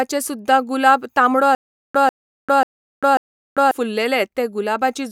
सुद्दां गुलाब तांबडो आसा, फुल्लेले ते गुलाबाचीं